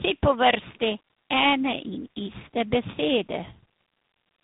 vsi po vrsti, ene in iste besede!